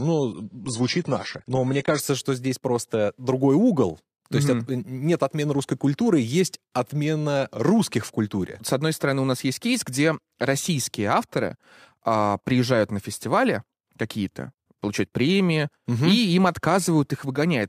равно звучит наше. Но мне кажется, что здесь просто другой угол, то есть mm-hmm. от, нет отмены русской культуры, есть отмена русских в культуре. С одной стороны, у нас есть кейс, где российские авторы а, приезжают на фестивали какие-то, получают премии, угу. и им отказывают, их выгоняют.